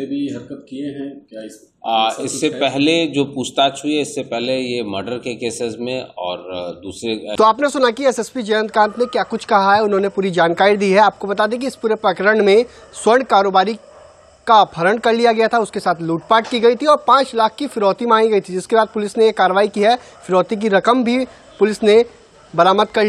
भी हरकत किए हैं क्या इस आ, इससे पहले जो पूछताछ हुई है इससे पहले ये मर्डर के केसेस में और दूसरे तो आपने सुना कि एसएसपी जयंतकांत ने क्या कुछ कहा है उन्होंने पूरी जानकारी दी है आपको बता दें कि इस पूरे प्रकरण में स्वर्ण कारोबारी का अपहरण कर लिया गया था उसके साथ लूटपाट की गई थी और पाँच लाख की फिरौती मांगी गई थी जिसके बाद पुलिस ने ये कार्रवाई की है फिरौती की रकम भी पुलिस ने बरामद कर